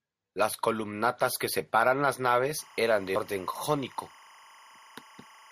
Las columnatas que separan las naves eran de orden jónico.